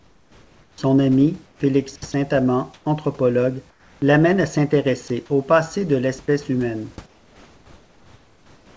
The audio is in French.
Son ami, Félix Saint-Amand, anthropologue, l'amène à s'intéresser au passé de l'espèce humaine.